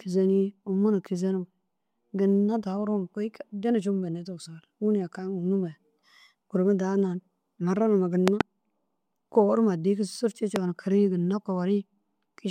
kizeniĩ hûmo kizenim ginna daha urusi kôi addi na cuwu bênne kisimare. Wîni eke ŋa fûnimare gurima daha nayĩ marara numa ginna kogorum addiya kisim surci conoo kiriĩ ginna koworiĩ